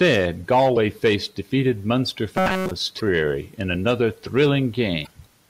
Instead Galway faced defeated Munster finalists Tipperary in another thrilling game.